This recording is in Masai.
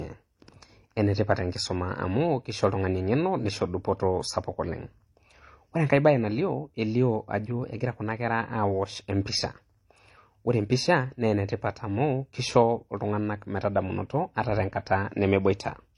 enye . Enetipat enkisuma amu kisho oltungani engeno nisho oltungani dupoto sapuk oleng . Ore enkae bae nalio elio ajo egira kuna kera aosh empisha , ore empisha naa enetipat amu kisho iltunganak metadamunot ata tenkata nemeboita.